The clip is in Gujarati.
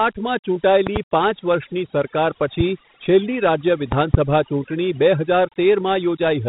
આઠમાં ચૂંટાયેલી પાંચ વર્ષની સરકાર પછી છેલ્લી રાજ્ય વિધાનસભા ચૂંટણી બે હાજર તેરમાં યોજાઈ